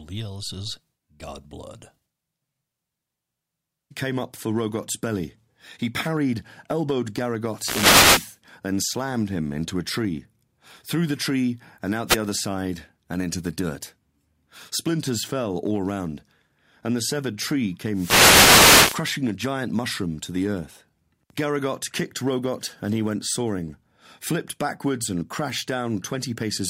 God Blood. Came up for Rogot's belly. He parried, elbowed Garagot in the teeth, then slammed him into a tree. Through the tree and out the other side and into the dirt. Splinters fell all round, and the severed tree came falling, crushing a giant mushroom to the earth. Garagot kicked Rogot, and he went soaring, flipped backwards and crashed down twenty paces